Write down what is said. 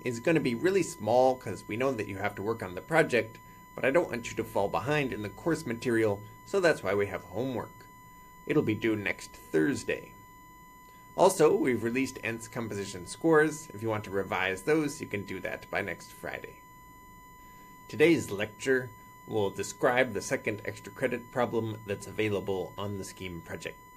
is going to be really small because we know that you have to work on the project, but I don't want you to fall behind in the course material, so that's why we have homework. It'll be due next Thursday. Also, we've released Ants composition scores. If you want to revise those, you can do that by next Friday. Today's lecture will describe the second extra credit problem that's available on the Scheme project.